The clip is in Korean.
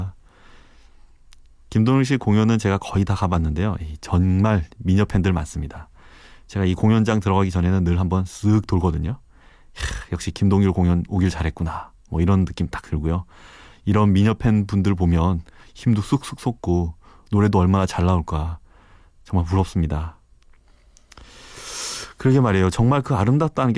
김동률 씨 공연은 제가 거의 다 가봤는데요. 정말 미녀 팬들 많습니다. 제가 이 공연장 들어가기 전에는 늘 한번 쓱 돌거든요. 역시 김동률 공연 오길 잘했구나. 뭐 이런 느낌 딱 들고요. 이런 미녀 팬분들 보면 힘도 쑥쑥 솟고 노래도 얼마나 잘 나올까. 정말 부럽습니다. 그러게 말이에요. 정말 그 아름답다는